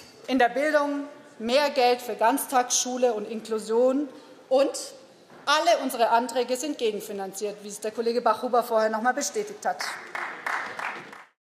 in der Bildung mehr Geld für Ganztagsschule und Inklusion und alle unsere Anträge sind gegenfinanziert, wie es der Kollege Bachhuber vorher noch einmal bestätigt hat.